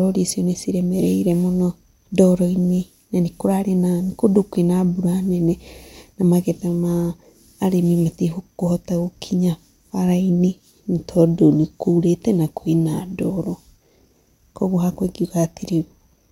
rori icio nĩciremereire mũno ndoro-inĩ na nĩ kũrarĩ na, nĩ kũndũ kwĩna mbura nene. Na magetha ma arĩmi matikũhota gũkinya bara-inĩ nĩ tondũ nĩkurĩte na kwĩna ndoro. Kogwo hakwa ingiuga hatirĩ